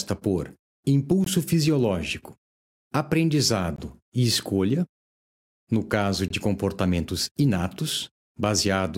por impulso fisiológico, aprendizado e escolha, no caso de comportamentos inatos, baseados